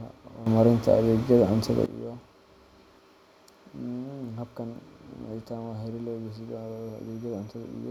horumarinta adeegyada cuntada iyo